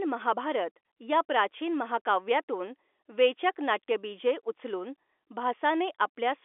महाभारत या प्राचीन महाकाव्यांतून वेचक नाटयबीजे उचलून भासाने आपल्या